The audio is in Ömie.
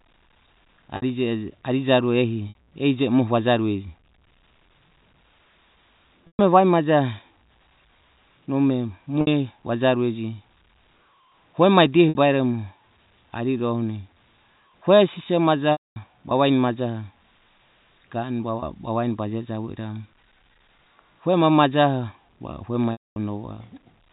arijarue mue vajarueje nome vae maja mue vajarueje hue mae diehi baeromo ari rohohuni hue sise majaho vavani majaho ga anue vavani baje e javo iramu hue mae majoho hue mae javonovo a